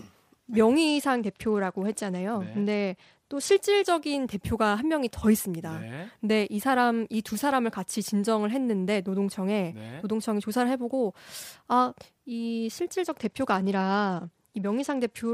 명의상 대표라고 했잖아요. 네. 근데 또 실질적인 대표가 한 명이 더 있습니다. 네. 근데 이 사람 이 두 사람을 같이 진정을 했는데 노동청에 네. 노동청이 조사를 해보고 아 이 실질적 대표가 아니라 이 명의상